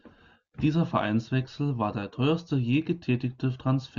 Dieser Vereinswechsel war der teuerste je getätigte Transfer